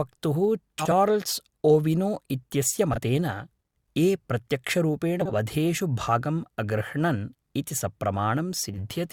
Charles Owino इत्यस्य मतेन, ये प्रत्यक्षरूपेण वधेषु भागम् अगृह्णन् इति सप्रमाणं सिध्यति